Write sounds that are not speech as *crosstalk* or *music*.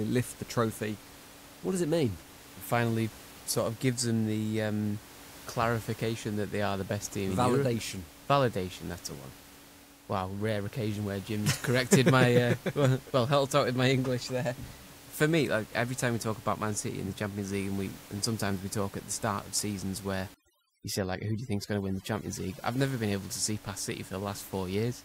lift the trophy. What does it mean? It finally, sort of gives them the um, clarification that they are the best team. Validation. Validation. That's the one. Wow, rare occasion where Jim's corrected my uh, *laughs* well, helped out with my English there. For me, like every time we talk about Man City in the Champions League, and we and sometimes we talk at the start of seasons where you say like, who do you think's going to win the Champions League? I've never been able to see past City for the last four years